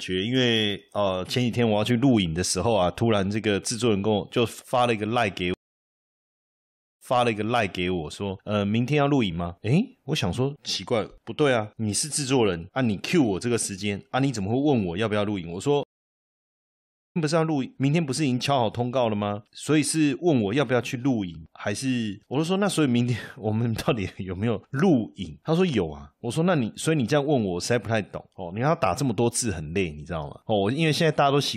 觉，因为呃前几天我要去录影的时候啊，突然这个制作人跟我就发了一个赖给我说，呃，明天要录影吗？诶。我想说奇怪，不对啊，你是制作人啊，你 Q 我这个时间啊，你怎么会问我要不要录影？我说天不是要录影，明天不是已经敲好通告了吗？所以是问我要不要去录影。还是我就说那所以明天我们到底有没有录影？他说有啊，我说那你所以你这样问我实在不太懂哦。你要打这么多字很累，你知道吗？哦，我因为现在大家都习